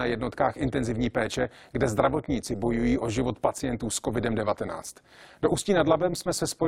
jednotkách intenzivní péče, kde zdravotníci bojují o život pacientů s COVID-19? Do Ústí nad Labem jsme se spojili